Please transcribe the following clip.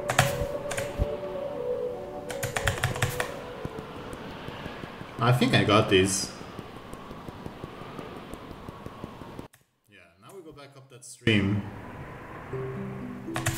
I think I got these. Yeah, now we go back up that stream.